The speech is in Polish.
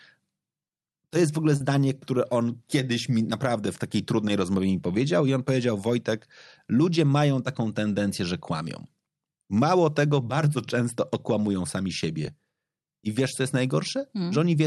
to jest w ogóle zdanie, które on kiedyś mi naprawdę w takiej trudnej rozmowie mi powiedział i on powiedział, Wojtek, ludzie mają taką tendencję, że kłamią. Mało tego, bardzo często okłamują sami siebie. I wiesz, co jest najgorsze? Mm. Że oni